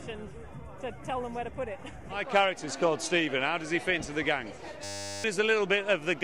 gumption to tell them where to put it. My character's called Stephen. How does he fit into the gang? is a little bit of the